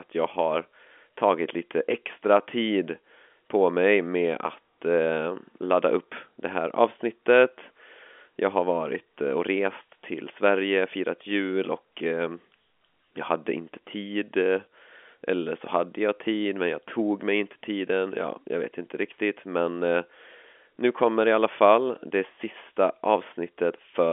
att jag har tagit lite extra tid på mig med att eh, ladda upp det här avsnittet. Jag har varit eh, och rest till Sverige, firat jul och eh, jag hade inte tid eh, eller så hade jag tid men jag tog mig inte tiden, ja, jag vet inte riktigt men eh, nu kommer i alla fall det sista avsnittet för